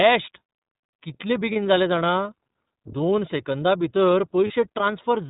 Best. कितले बेगीन जालें जाणा, दोन सेकंदां भितर पयशे ट्रांस्फर